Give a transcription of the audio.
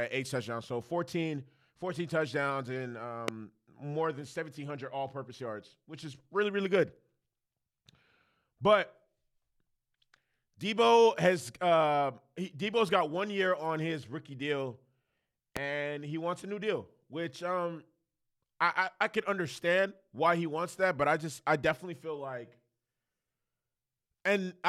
had eight touchdowns. So 14, 14 touchdowns and um, more than 1700 all-purpose yards, which is really really good. But Deebo has uh, he, Deebo's got one year on his rookie deal and he wants a new deal, which um, I, I I can understand why he wants that, but I just I definitely feel like and